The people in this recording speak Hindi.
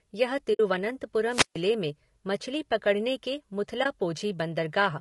यह तिरुवनंतपुरम जिले में मछली पकड़ने के मुथलापोझी बंदरगाह